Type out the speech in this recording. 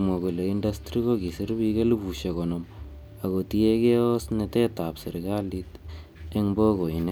kole indastri kokisir bik elifusiek konoom ak kotienge osnetab serkalit en bogoinik.